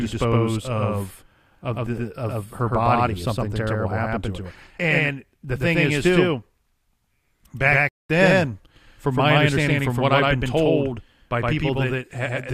dispose of of the of her body if something terrible happened to her. And the thing is too back then from my understanding from what I've been told by people that ha- that